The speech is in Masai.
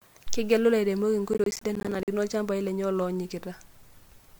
Kegelu ilairemok enkoitoi sidai nanarikino ilchambai lenye woloonyikita